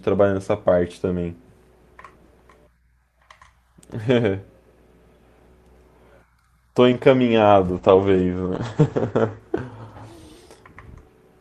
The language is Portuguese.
trabalhar nessa parte também. Tô encaminhado, talvez, né?